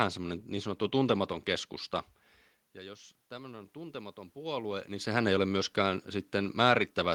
semmoinen niin sanottu tuntematon keskusta, ja jos tämmöinen on tuntematon puolue, niin sehän ei ole myöskään sitten määrittävä